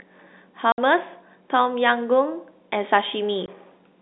Hummus Tom Yam Goong and Sashimi